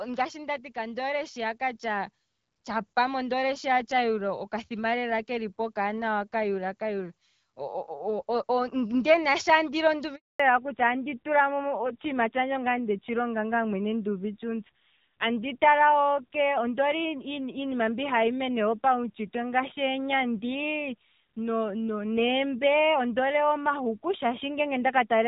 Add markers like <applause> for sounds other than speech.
ngaashi ndati kandoole shiya ka tsha tshapama ondoole shiya tsha yula, okathima lela kelipo okaanawa ka yula ka yula, <hesitation> ndee nashi andili, onduuvite lela ondi tulamo lela otshiima tshandje ongaye mwene ndetshi longa nduuvite iintsa, andi talawo kee, ondoole iinima mbi hayi mene yo yene pautshitwe ngaashi eenyandi, neembe. ondo hole wo omahuku, shaashi nge ndaka ta